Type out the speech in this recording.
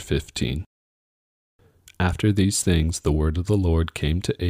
15. After these things, the word of the Lord came to